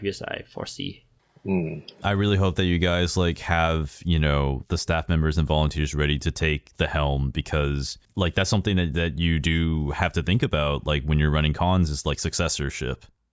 years i foresee Mm. I really hope that you guys like have, you know, the staff members and volunteers ready to take the helm because like that's something that, that you do have to think about like when you're running cons is like successorship